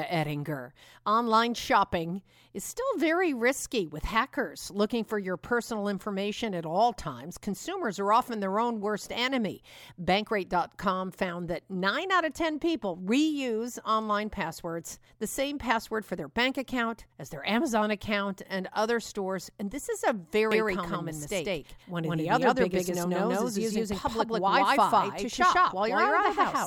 Ettinger. Online shopping is still very risky with hackers looking for your personal information at all times. Consumers are often their own worst enemy. Bankrate.com found that 9 out of 10 people reuse online passwords, the same password for their bank account as their Amazon account and other stores, and this is a very common mistake. One of the other biggest no-nos is using public Wi-Fi to shop while you're out of the house,